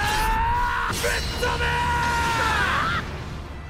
ぶっ飛